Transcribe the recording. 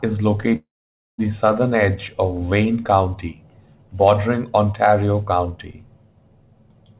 is located the southern edge of Wayne County, bordering Ontario County.